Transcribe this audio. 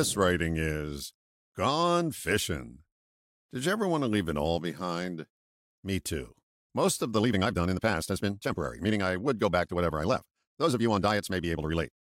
this writing is Gone Fishing. Did you ever want to leave it all behind? Me too. Most of the leaving I've done in the past has been temporary, meaning I would go back to whatever I left. Those of you on diets may be able to relate.